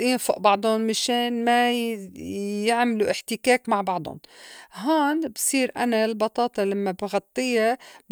فوء بَعْضُن مِشان ما ي- يعملو إحتكاك مع بَعْضُن هون بصير أنا البطاط لمّا بغطّيا